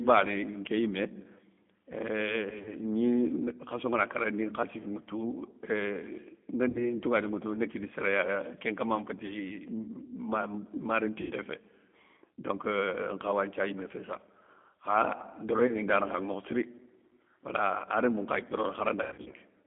bané, nké yimé euuh gni khasso ngana kara ni khalssi nŋwoutou éeeuh nguéni ntougadi nŋwoutou ne kini séréya kén nkama mpéti maré ntinté fé, donc nkhawanthia yimé fé sakh, kha doroyé nŋi da nakha mokhe siri, wala arémou nkha yi ndorono khara nda nké lénki,